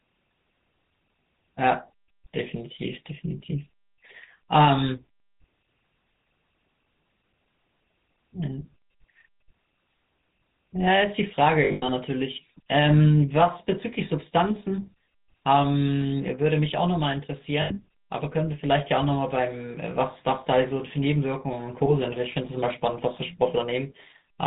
ja, definitiv, definitiv. Ähm, ja, ist die Frage immer natürlich. Ähm, was bezüglich Substanzen ähm, würde mich auch nochmal interessieren, aber können wir vielleicht ja auch nochmal beim, äh, was, was da so für Nebenwirkungen und Co. sind. weil Ich finde es immer spannend, was so Sportler nehmen.